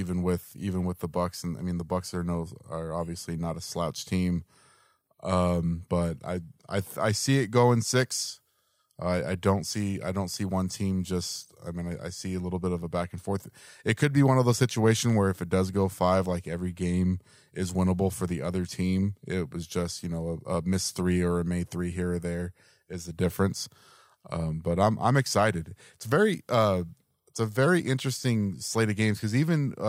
even with even with the Bucks, and I mean the Bucks are no are obviously not a slouch team. Um, but I I I see it going six. I, I don't see I don't see one team just. I mean, I, I see a little bit of a back and forth. It could be one of those situations where if it does go five, like every game is winnable for the other team. It was just you know a, a missed three or a made three here or there is the difference. Um, but I'm I'm excited. It's very uh, it's a very interesting slate of games because even